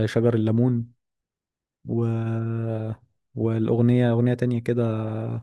شجر الليمون و والاغنيه اغنيه تانية كده